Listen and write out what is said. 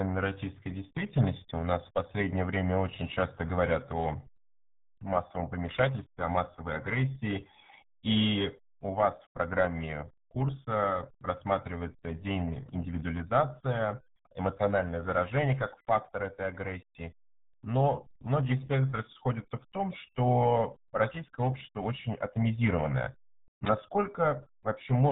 российской действительности. У нас в последнее время очень часто говорят о массовом помешательстве, о массовой агрессии. И у вас в программе курса рассматривается день индивидуализация, эмоциональное заражение как фактор этой агрессии но многие спектры сходятся в том, что российское общество очень атомизированное. Насколько вообще